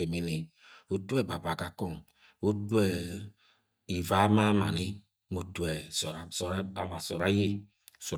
orimini utu-ẹ ebaba ga kong utu ivei ama amami utu-ẹ-some ama sood aye sọọd